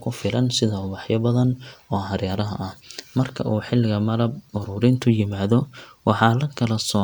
ku filan sida ubaxyo badan oo hareeraha ah. Marka uu xilliga malab ururintu yimaado, waxaa la kala